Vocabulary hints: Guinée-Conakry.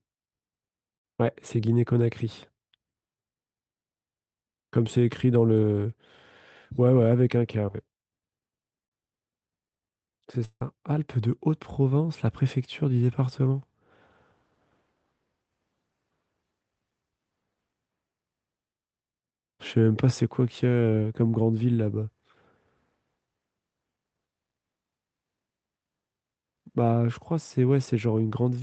Ouais, c'est Guinée-Conakry. Comme c'est écrit dans le. Ouais, ouais, avec un K, ouais. C'est ça. Alpes de Haute-Provence, la préfecture du département. Je sais même pas c'est quoi qu'il y a euh, comme grande ville là-bas. Bah, je crois que c'est ouais, c'est genre une grande